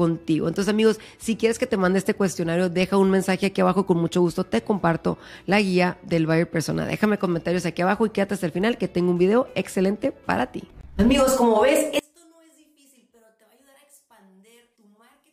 contigo. Entonces amigos, si quieres que te mande este cuestionario, deja un mensaje aquí abajo, con mucho gusto te comparto la guía del buyer persona. Déjame comentarios aquí abajo y quédate hasta el final que tengo un video excelente para ti. Amigos, como ves, esto pero te va a ayudar a expander tu marketing